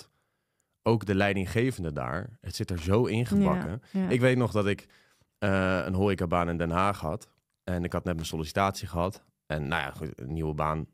ook de leidinggevende daar, het zit er zo ingebakken. Ik weet nog dat ik uh, een horecabaan in Den Haag had en ik had net mijn sollicitatie gehad. En nou ja, een nieuwe baan